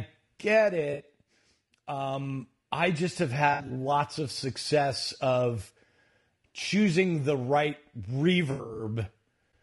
get it um, I just have had lots of success of choosing the right reverb